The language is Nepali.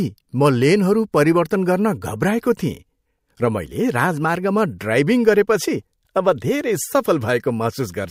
म लेनहरू परिवर्तन गर्न घबराएको थिएँ, र मैले राजमार्गमा ड्राइभिङ गरेपछि अब धेरै सफल भएको महसुस